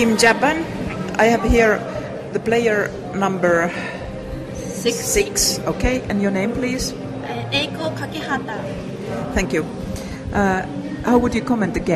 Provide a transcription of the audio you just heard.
Team Japan, I have here the player number six. six. Okay, and your name, please? Uh, Eiko Kakehata. Thank you. Uh, how would you comment the